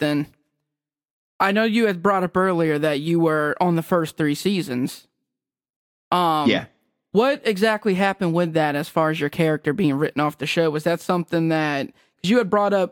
I know you had brought up earlier that you were on the first three seasons. Um, yeah. What exactly happened with that as far as your character being written off the show? Was that something that, because you had brought up,